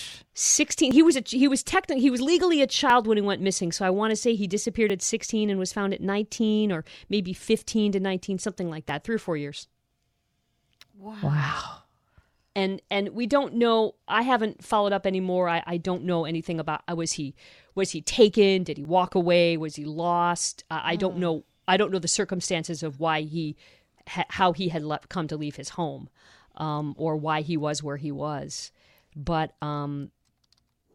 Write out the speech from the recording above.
sixteen, he was a, he was technically he was legally a child when he went missing. So I want to say he disappeared at sixteen and was found at nineteen or maybe fifteen to nineteen, something like that. Three or four years. Wow. wow. And and we don't know. I haven't followed up anymore. I, I don't know anything about. Was he was he taken? Did he walk away? Was he lost? Uh, I don't mm. know. I don't know the circumstances of why he, ha, how he had left, come to leave his home um, or why he was where he was. But um,